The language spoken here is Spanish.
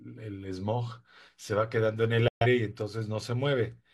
el smog, se va quedando en el aire y entonces no se mueve.